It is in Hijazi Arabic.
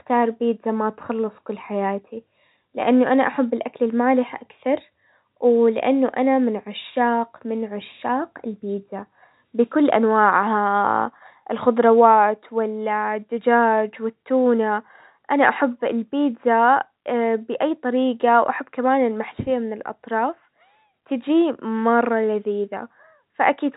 حختار بيتزا ما تخلص كل حياتي، لانه انا احب الاكل المالح اكثر، ولانه انا من عشاق- من عشاق البيتزا بكل انواعها الخضروات الدجاج والتونة. انا بحب البيتزا باي طريقة، واحب كمان المحشية من الاطراف، تجي مرة لذيذة، فاكيد